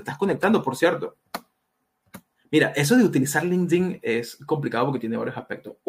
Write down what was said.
estás conectando, por cierto? Mira, eso de utilizar LinkedIn es complicado porque tiene varios aspectos.